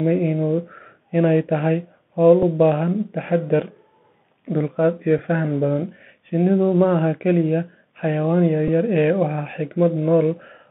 in ay tahay hawl u baahan taxaddar dulqaad iyo faham badan shinnidu maaha kaliya xayawaan yaryar ee waa xigmad nool